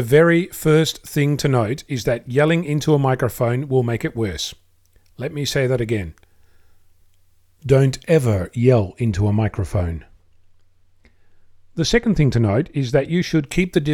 very first thing to note is that yelling into a microphone will make it worse. Let me say that again. Don't ever yell into a microphone. The second thing to note is that you should keep the